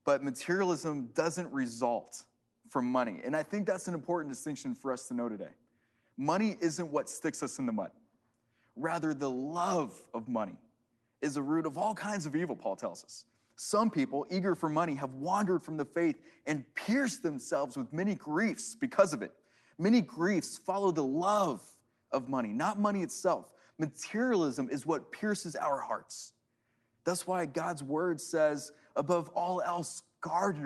but materialism doesn't result from money. And I think that's an important distinction for us to know today. Money isn't what sticks us in the mud. Rather, the love of money is the root of all kinds of evil, Paul tells us. Some people, eager for money, have wandered from the faith and pierced themselves with many griefs because of it. Many griefs follow the love of money, not money itself. Materialism is what pierces our hearts. That's why God's word says, above all else, guard your